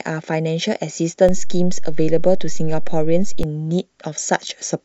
are financial assistance schemes available to Singaporeans in need of such support